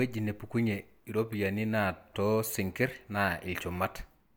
ewueji nepukunye iropyiani naa too sinkir naa ilchumat.